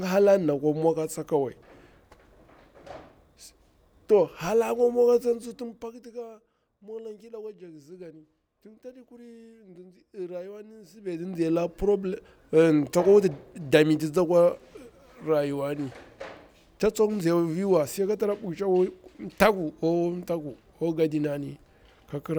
halani na kwa mwa katsa kawai, to hala kwa mwa katsa tsuwa tin pakti mwalanƙida kwa jak zigani, tin tsadi kuri nzi nzi rayuwani su ɓeti tsi la problem, tsakwa wuti damititsi kwa rayuwani, ta tsok zai fiiwa sai katara bukci om mtaku om mtaku o gadinani ka